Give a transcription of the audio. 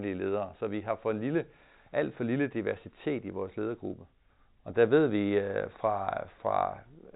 ledere, så vi har for lille, alt for lille diversitet i vores ledergruppe. Og der ved vi øh, fra, fra